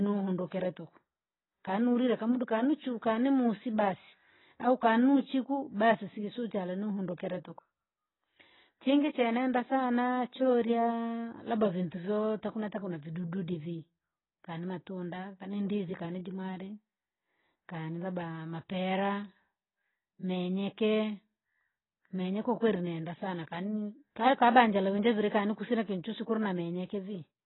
nuhundukira tuku, kanulile kumundu kanuchu kanimusi basi au kanuchiku basi sisucha alimundukira tuku. Chingi chenenda sana! Churya! Labda vintu vyota kuna takuna vidududivi, kani matunda kani ndizi kani jimware, kani labda mapera, menyeke, menyeke kwakweli nenda sana kaniuzi kali kabanja leunjevile kani kusina kinchusu kulu namenye kivi.